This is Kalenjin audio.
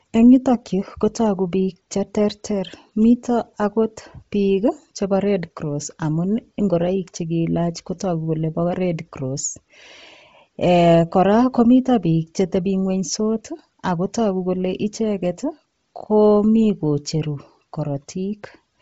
Eng yutokyu kotoku piik cheterter mito akot piik chebo red cross amu ngoroik chekiilach kotoku kole bo red cross kora komito piik chetebingwenysot akotoku kole icheket komi kocheru korotik